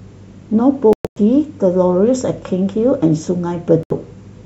North Boat Quay The Laurels at Cairnhill and Sungei Bedok